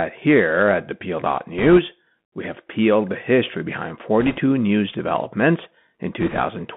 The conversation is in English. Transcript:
that here at the Peel Dot News, we have peeled the history behind 42 news developments in 2021,